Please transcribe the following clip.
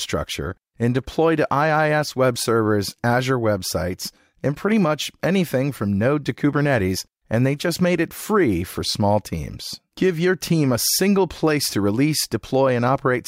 infrastructure and deploy to IIS web servers, Azure websites, and pretty much anything from Node to Kubernetes, and they just made it free for small teams. Give your team a single place to release, deploy, and operate